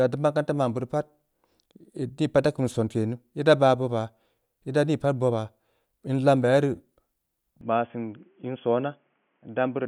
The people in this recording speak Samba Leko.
aah ii teu makanta man beu ri pat, in de pat da kum sonke ne, ida baah bobaa. ida nii pat bobaa, in lambe ya ye rii, maseun in sonaa, dam beu